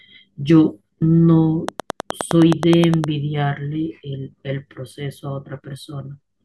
Yo no soy de envidiarle el, el proceso a otra persona